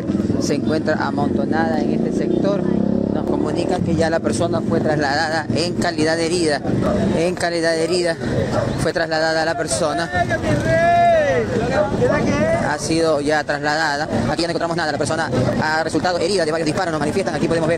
se encuentra amontonada en este sector. Nos comunican que ya la persona fue trasladada en calidad de herida. En calidad de herida fue trasladada la persona. Ha sido ya trasladada. Aquí ya no encontramos nada. La persona ha resultado herida de varios disparos. Nos manifiestan. Aquí podemos ver